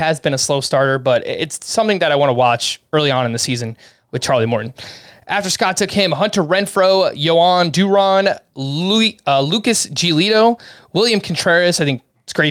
has been a slow starter, but it's something that I want to watch early on in the season with Charlie Morton. After Scott took him, Hunter Renfroe, Jhoan Duran, Louis, uh, Lucas Giolito, William Contreras. I think it's great